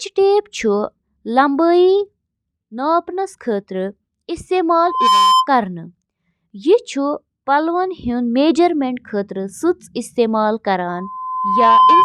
چھِ اکھ بند جاے یۄس گرم ماحولس سۭتۍ انٛدۍ پٔکۍ کھٮ۪ن رننہٕ خٲطرٕ گرمی ہُنٛد استعمال چھِ کران۔ اوون